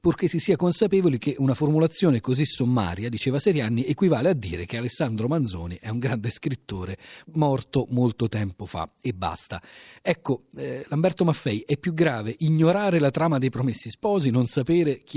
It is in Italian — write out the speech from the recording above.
purché si sia consapevoli che una formulazione così sommaria, diceva Seriani, equivale a dire che Alessandro Manzoni è un grande scrittore morto molto tempo fa e basta. Ecco, eh, Lamberto Maffei, è più grave ignorare la trama dei promessi sposi, non sapere chi